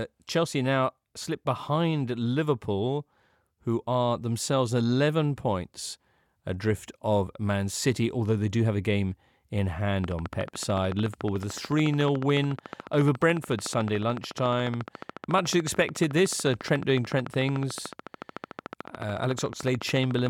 Chelsea now slip behind Liverpool, who are themselves 11 points adrift of Man City, although they do have a game in hand on Pep's side. Liverpool with a 3 0 win over Brentford Sunday lunchtime. Much expected this, uh, Trent doing Trent things. Uh, Alex Oxlade Chamberlain